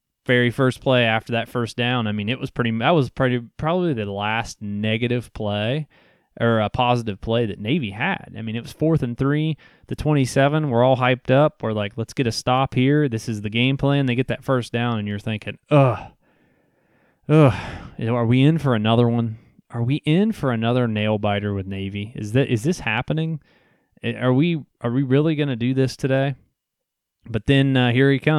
very first play after that first down, I mean it was pretty that was pretty probably the last negative play or a positive play that Navy had. I mean, it was fourth and three, the 27. We're all hyped up. We're like, let's get a stop here. This is the game plan. They get that first down, and you're thinking, ugh, ugh, are we in for another one? Are we in for another nail biter with Navy? Is that is this happening? Eh, are we are we really going to do this today? But then uh, here he comes,